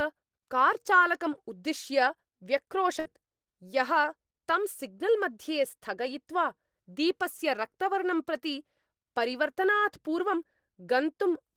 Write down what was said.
कार्चालकम् उद्दिश्य व्यक्रोशत्, यः तं सिग्नल्मध्ये स्थगयित्वा, दीपस्य रक्तवर्णं प्रति परिवर्तनात् पूर्वं गन्तुम्